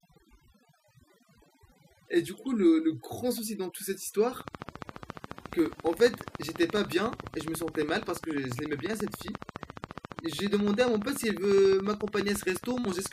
et du coup, le, le grand souci dans toute cette histoire, que en fait, j'étais pas bien et je me sentais mal parce que je, je l'aimais bien cette fille. J'ai demandé à mon pote s'il veut m'accompagner à ce resto, manger ce